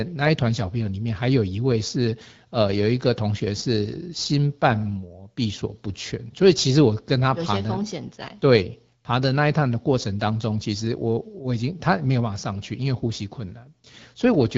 那一团小朋友里面还有一位是呃有一个同学是心瓣膜闭锁不全，所以其实我跟他爬的风险在。对，爬的那一趟的过程当中，其实我我已经他没有办法上去，因为呼吸困难。所以我觉